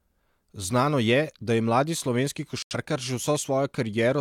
Znano je, da je mladi slovenski košarkar že vso svojo kariero